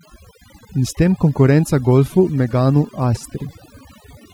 In s tem konkurenca golfu, meganu, astri...